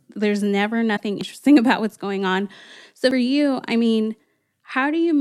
There's never nothing interesting about what's going on. So, for you, I mean, how do you